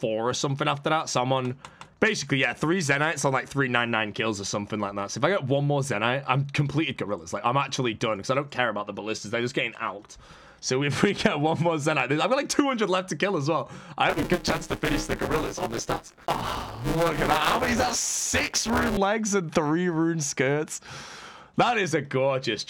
or something after that? So I'm on, basically, yeah, three Zenytes on like 399 kills or something like that. So if I get one more Zenyte, I'm completed gorillas. Like, I'm actually done because I don't care about the ballistas. They're just getting out. So if we get one more Zenyte, I've got like 200 left to kill as well. I have a good chance to finish the gorillas on this task. Oh, look at that. How many is that? Six rune legs and three rune skirts. That is a gorgeous